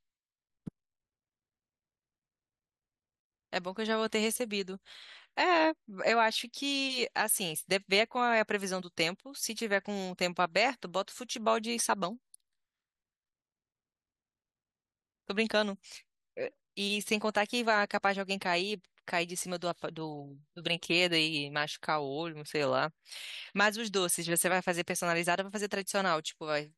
É bom que eu já vou ter recebido. É, eu acho que, assim, se deve ver qual é a previsão do tempo. Se tiver com o tempo aberto, bota o futebol de sabão. Tô brincando. É. E sem contar que vai capaz de alguém cair, cair de cima do, apa- do, do brinquedo e machucar o olho, sei lá. Mas os doces, você vai fazer personalizado ou vai fazer tradicional? Tipo, vai